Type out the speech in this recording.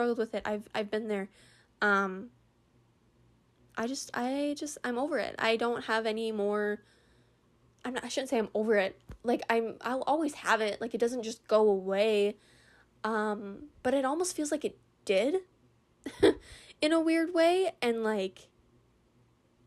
struggled with it. I've I've been there. Um, I just I just I'm over it. I don't have any more I'm not, I shouldn't say I'm over it. Like I'm I'll always have it. Like it doesn't just go away. Um, but it almost feels like it did in a weird way. And like,